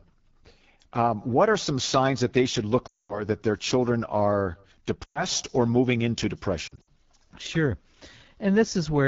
um, what are some signs that they should look that their children are depressed or moving into depression? Sure, and this is where